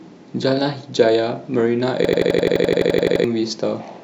Jalan Hajijah Marina Vista